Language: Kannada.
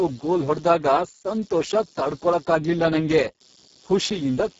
ಗೋಲ್ ಹೊಡ್ದಾಗ ಸಂತೋಷ ತಡ್ಕೊಳಕ್ಕಾಗ್ಲಿಲ್ಲ ನಂಗೆ, ಖುಷಿಯಿಂದ